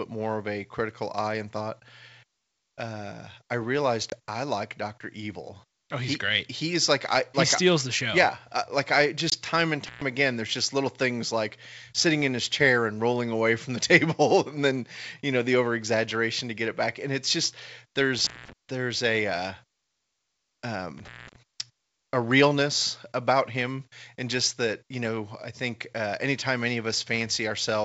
bit more of a critical eye and thought, uh, I realized I like Doctor Evil. Oh, he's he, great. He's like I like he steals the show. Yeah, uh, like I just time and time again. There's just little things like sitting in his chair and rolling away from the table, and then you know the over exaggeration to get it back. And it's just there's there's a uh, um a realness about him and just that you know i think uh, anytime any of us fancy ourselves